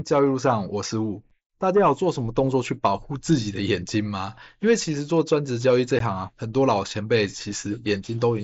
交易路上，我是五。大家有做什么动作去保护自己的眼睛吗？因为其实做专职交易这行啊，很多老前辈其实眼睛都已